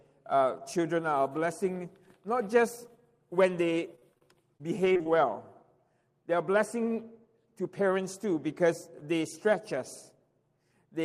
uh, children are a blessing not just when they behave well, they're a blessing to parents too because they stretch us